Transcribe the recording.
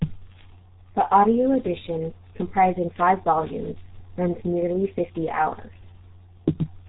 The audio edition, comprising five volumes, runs nearly fifty hours.